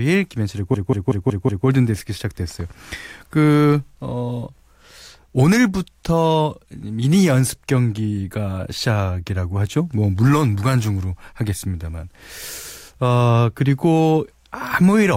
김현철의 골든디스크 시작됐어요 그 어 오늘부터 미니 연습 경기가 시작이라고 하죠. 뭐 물론 무관중으로 하겠습니다만 어, 그리고 아무 일